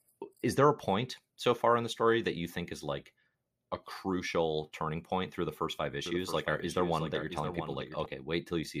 is there a point so far in the story that you think is like a crucial turning point through the first five issues? Like, are, is there one that you're telling people like, okay, wait till you see